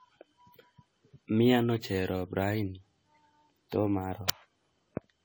Miano Cherop raini ? Tomaro